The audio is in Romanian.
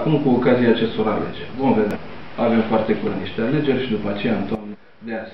acum cu ocazia acestor alegeri. Vom vedea avem foarte curând niște alegeri și după aceea în toamnă de